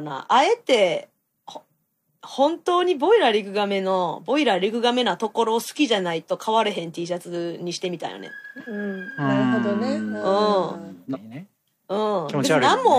なあえて本当にボイラーリグガメのボイラーリグガメなところを好きじゃないと変われへん T シャツにしてみたよね。うん、なるほどね。うん。でうにね。うん、ね、何も